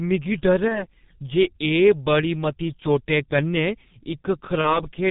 मिगी डर जे एह् बड़ी मती चोटें कन्नै इक खराब